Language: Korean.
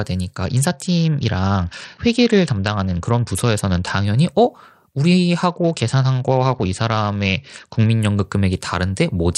되니까 인사팀이랑 회계를 담당하는 그런 부서에서는 당연히 어? 우리하고 계산한 거하고 이 사람의 국민연금 금액이 다른데 뭐지?